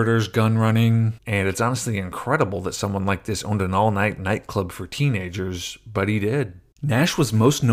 murders, gun running, and it's honestly incredible that someone like this owned an all night nightclub for teenagers, but he did. Nash was most known